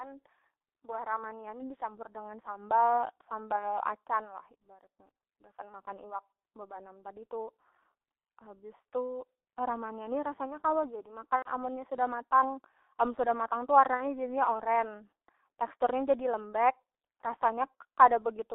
buah ramania ni dicampur dengan sambal- sambal acan lah ibaratnya gasan makan iwak bebanam tadi tu habis tu ramania ni rasanya kawa jua dimakan amun nya sudah matang mun nya sudah matang tu warna nya jadinya oren tekstur nya jadi lembek rasanya kada begitu